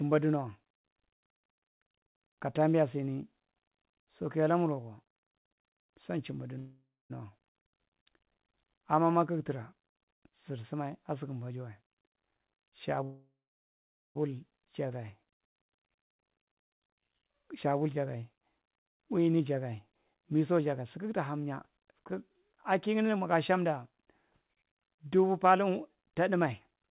chimba dunawa ka taambiya sini saukiyaa laamur wakwa san chimba dunowa amana kug’tra siremmae aa sikambagiwae. Shaabul jhagae shaabul jajae weini jagae miso jagae su kugta ham’nya akin’nyae ninigi mugaa shamda dubu paatha ta tdummae